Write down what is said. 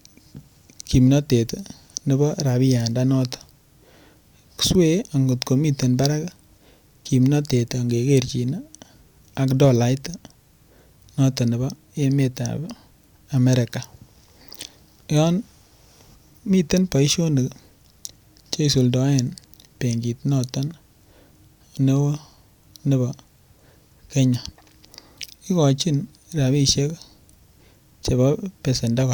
kimnotet ii nebo rabiandanoton, swee ang ngot komiten barak ii kimnotet ii angekerchin ii ak dolait ii noton nebo emetab Amerika, yon miten boisionik ii che isuldoen benkit noton ne oo nebo Kenya, ikochin rabiisiek ii chebo besendo